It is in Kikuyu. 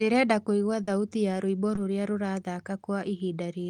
ndĩrenda kũĩgwa thaũtĩ ya rwĩmbo rũrĩa rurathaka kwa ĩhĩnda